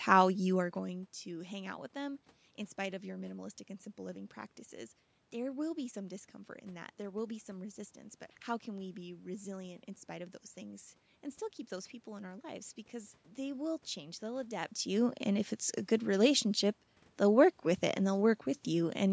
how you are going to hang out with them in spite of your minimalistic and simple living practices. There will be some discomfort in that. There will be some resistance, but how can we be resilient in spite of those things and still keep those people in our lives? Because they will change. They'll adapt to you. And if it's a good relationship, they'll work with it and they'll work with you and